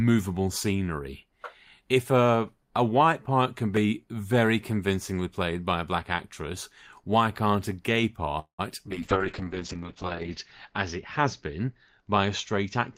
movable scenery. If a a white part can be very convincingly played by a black actress. Why can't a gay part be very convincingly played as it has been by a straight